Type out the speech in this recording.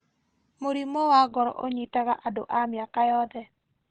Mũrimũ wa ngoro ũnyitaga andũ a mĩaka yothe